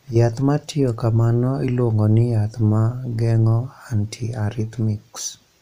Yath ma timo kamano iluongo ni yath ma geng�o antiarrhythmics.